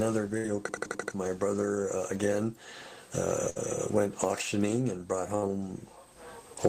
another video coming My brother, uh, again, uh, went auctioning and brought home a whole